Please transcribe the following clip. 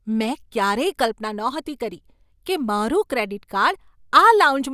મેં ક્યારેય કલ્પના નહોતી કરી કે મારું ક્રેડિટ કાર્ડ આ લાઉન્જમાં